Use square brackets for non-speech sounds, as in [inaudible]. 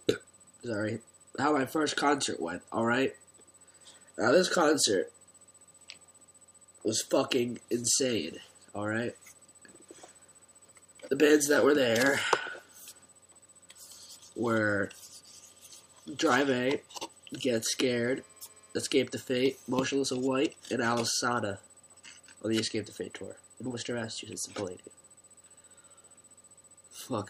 [coughs] sorry, how my first concert went, alright? Now, this concert was fucking insane, alright? The bands that were there were Drive A, Get Scared, Escape the Fate, Motionless in White, and Alesana. Well, they just gave the Fate tour in Worcester, Massachusetts, and Palladium. Fucking